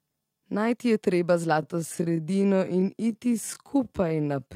Najti je treba zlato sredino in iti skupaj